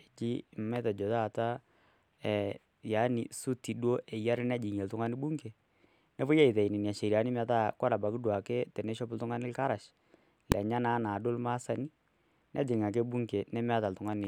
nepuoi aitau nona sheriani m metaa ore ebaki teneishop ltunganak irkarash anaa duo ak irmaasai nejing oltungani bunge nemeeta oltungani